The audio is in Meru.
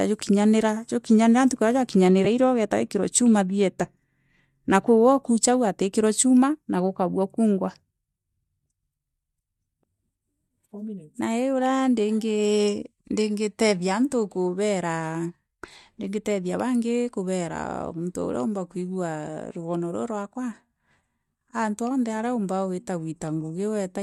jukinyanira, jwakinyanira ntuku iria jwakinyanira irio ugeeta wikirwe cuuma na gukagua kuungwa Nandi uria ndingi ndingi teethia antu kubeera ndingi tethia bangi kuuberaa o muntu uria uumba kuigua rugono ruu rwakwa antu oothe ario aumba gwifa kuita nguji weta